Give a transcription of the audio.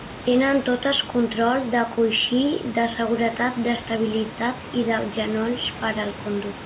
Tenen totes control de coixí de seguretat d'estabilitat i de genolls per al conductor.